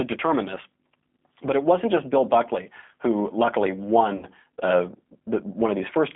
to determine this. But it wasn't just Bill Buckley who luckily won uh, the, one of these first